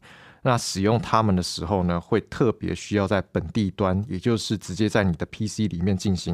那使用它们的时候呢，会特别需要在本地端，也就是直接在你的 PC 里面进行